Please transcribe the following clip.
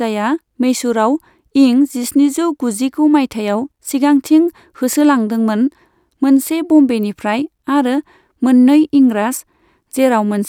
हानजाया मेसुरआव इं जिस्निजौ गुजिगु मायथाइयाव सिगांथिं होसो लांदोमोन, मोनसे ब'म्बेनि फ्राय आरो मोननै इंराज, जेराव